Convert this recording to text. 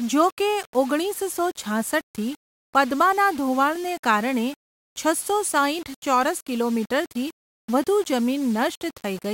જો કે, ઓગણીસસો છાસઠથી પદ્માના ધોવાણને કારણે છસો સાઇઠ ચોરસ કિલોમીટરથી વધુ જમીન નષ્ટ થઈ ગઈ